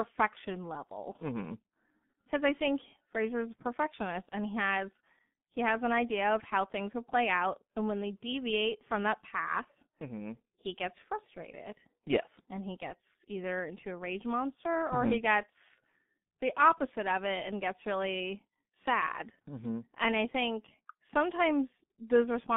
perfection level. Because mm-hmm. I think Frasier's a perfectionist, and he has he has an idea of how things will play out, and when they deviate from that path, mm-hmm. he gets frustrated. Yes. And he gets either into a rage monster or mm-hmm. he gets the opposite of it and gets really sad. Mm-hmm. And I think sometimes those responses